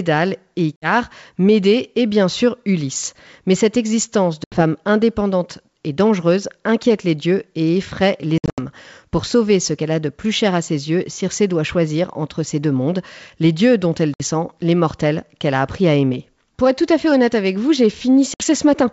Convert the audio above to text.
Dédale et Icare, Médée et bien sûr Ulysse. Mais cette existence de femme indépendante et dangereuse, inquiète les dieux et effraie les hommes. Pour sauver ce qu'elle a de plus cher à ses yeux, Circé doit choisir entre ces deux mondes, les dieux dont elle descend, les mortels qu'elle a appris à aimer. Pour être tout à fait honnête avec vous, j'ai fini Circé ce matin,